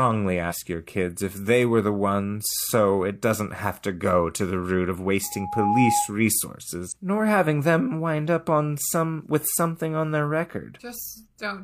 ask your kids if they were the ones so it doesn't have to go to the route of wasting police resources nor having them wind up on some with something on their record. Just don't